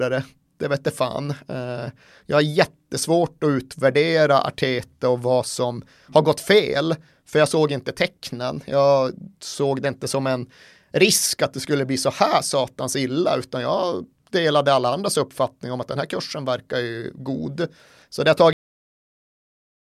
det, det vete fan. Eh, jag har jättesvårt att utvärdera Arteta och vad som har gått fel, för jag såg inte tecknen. Jag såg det inte som en risk att det skulle bli så här satans illa, utan jag delade alla andras uppfattning om att den här kursen verkar ju god. Så det har tagit